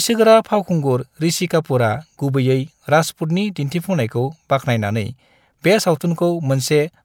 बैसोगोरा फावखुंगुर ऋषि कापूरआ गुबैये राजपूतनि दिन्थिफुंनायखौ बाख्नायनानै बे सावथुनखौ मोनसे